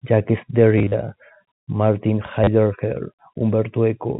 Jacques Derrida, Martin Heidegger, Umberto Eco